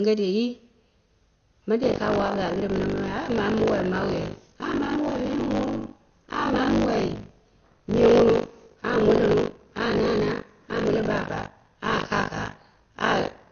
dinga dai, mandai ka wa ganggɨre mamai? Ah mamu mu wai mawiyan, mamu mu wai miya ma mono. Al mamu mu wai, miya mono, ah molono, ah nan- ah molo baba, a kaka. Ah